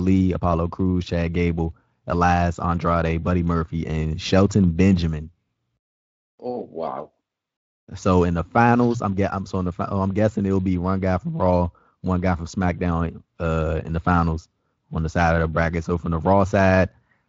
Ali, Apollo Cruz, Chad Gable, Elias Andrade, Buddy Murphy, and Shelton Benjamin. Oh wow! So in the finals, I'm get I'm so in the fi- oh, I'm guessing it'll be one guy from Raw, one guy from SmackDown uh, in the finals on the side of the bracket. So from the Raw side,